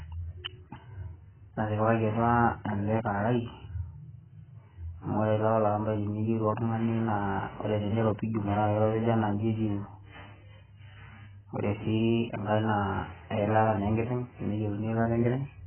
natipikaki apa ele kararai amu ore eilata olarampai teniyieu oltungani naa ore teniropiji metaa iropija naa iji etiu, ore sii enkae naa eilata naa enkiteng', teneyieru